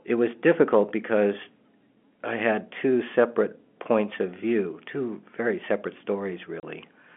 it was difficult because I had two separate points of view, two very separate stories really,